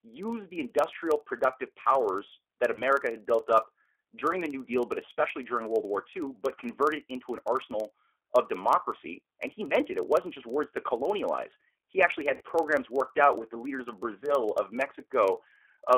use the industrial productive powers that America had built up during the New Deal, but especially during World War II, but convert it into an arsenal of democracy. And he meant it. It wasn't just words to colonialize. He actually had programs worked out with the leaders of Brazil, of Mexico,